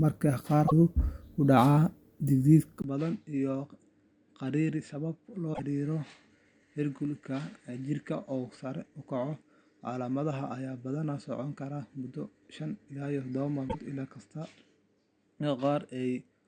Mararka qaar waxaa ku dhaca dhidid badan iyo gariir sabab la xiriirta heerkulka jirka oo sare u kaco. Calaamadahan ayaa badanaa socon kara muddo shan